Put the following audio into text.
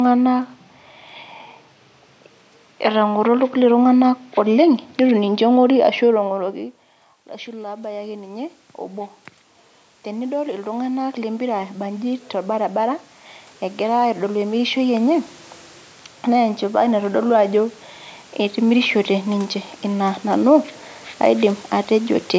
tung'anak etang'oro irkulie tung'anak oleng, nitu ninche eng'ori ashu netang'oroki ashu lobaya ake ninye obo. Tenidol iltung'anak lempira ebaji torbaribara, egira aitodolu emirishoi enye, nenchipai naitodolu ajo etimirishote ninche. Ina nanu, aidim atejo tene.